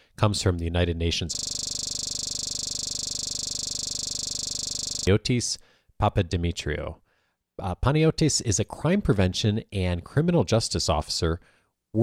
comes from the United Nations Panayotis Papadimitriou. Uh, Panayotis is a crime prevention and criminal justice officer